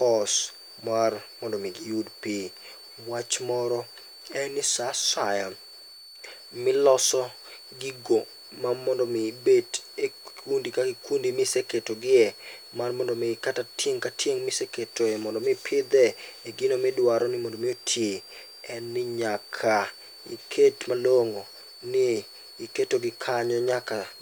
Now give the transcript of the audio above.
kos mar mondo mi giyud pi. Wach moro en ni saa asaya miloso gigo ma mondo mi gibet kikundi ka kikundi miseketogie mar mondo mi kata tieng' ka tieng' miseketogie mondo mi ipidhe gino midwaro ni mondo mi oti en ni nyaka iket malong'o ni iketogi kanyo nyaka